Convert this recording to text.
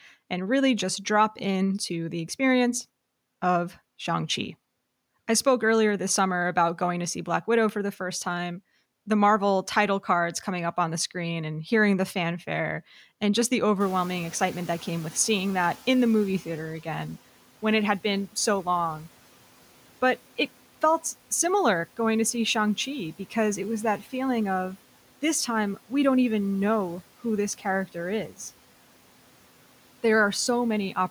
and really just drop into the experience of Shang-Chi. I spoke earlier this summer about going to see Black Widow for the first time, the Marvel title cards coming up on the screen and hearing the fanfare, and just the overwhelming excitement that came with seeing that in the movie theater again when it had been so long. But it felt similar going to see Shang-Chi because it was that feeling of this time we don't even know who this character is. There are so many